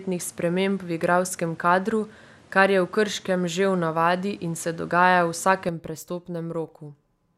sprememb v igralskem kadru, kar je v Krškem že v navadi in se dogaja v vsakem prestopnem roku.